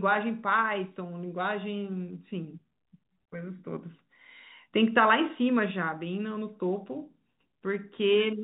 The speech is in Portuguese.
linguagem Python, linguagem, enfim, coisas todas. Tem que estar lá em cima já, bem no, no topo, porque